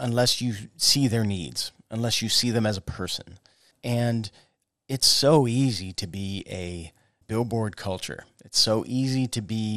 unless you see their needs, unless you see them as a person. And it's so easy to be a billboard culture. It's so easy to be